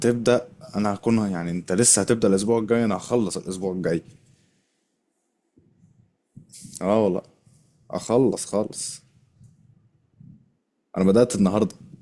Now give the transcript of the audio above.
هتبدأ انا هكون يعني انت لسه هتبدأ الاسبوع الجاي انا هخلص الاسبوع الجاي اه والله اخلص خالص انا بدأت النهارده